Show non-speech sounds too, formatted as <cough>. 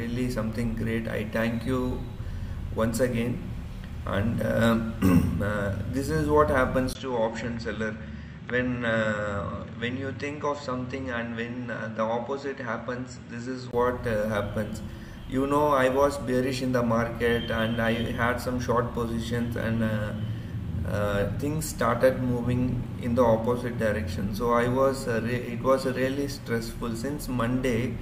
really something great. I thank you once again. And uh, <clears throat> uh, this is what happens to option seller when uh, when you think of something and when uh, the opposite happens. This is what uh, happens. You know, I was bearish in the market and I had some short positions and uh, uh, things started moving in the opposite direction so i was uh, re- it was really stressful since monday